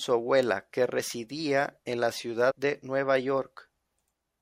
su abuela, que residía en la ciudad de Nueva York.